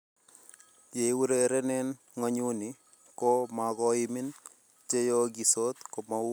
yeiurerenen ng'onyuni ko mokoimin cheyookisot komou